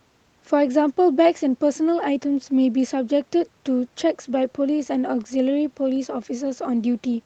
for example bags and personal items may be subjected to checks by police and auxiliary police officers on duty